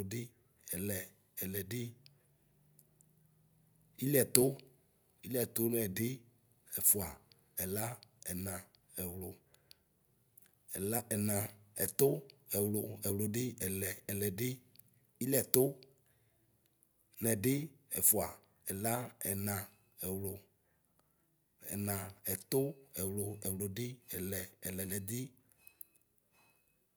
ɛlɛ, ɛlɛdʋ, iliɛtʋ, iliɛtʋnɛdʋ, ɛfua, ɛla, ɛna, ɛwlʋ, ɛla, ɛna, ɛtʋ, ɛwlʋ, ɛwlʋdʋ, iliɛtʋ, nɛdi, ɛfua, ɛla, ɛna, ɛwlʋ, ɛna, ɛtu, ɛwlʋ, ɛwlʋdʋ, ɛlɛ, ɛlɛnɛdʋ.